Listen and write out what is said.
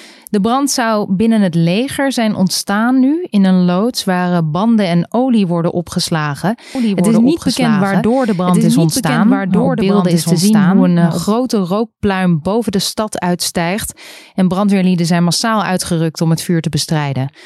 De brand zou binnen het leger zijn ontstaan nu in een loods waar eh, banden en olie worden opgeslagen. Het is niet bekend waardoor de brand is ontstaan. Op beelden is te zien hoe een eh, grote rookpluim boven de stad uitstijgt. En brandweerlieden zijn massaal uitgerukt om het vuur te bestrijden.